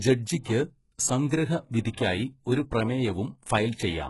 ജഡ്ജിക്ക് സംഗ്രഹ വിധിക്കായി ഒരു പ്രമേയവും ഫയൽ ചെയ്യാം.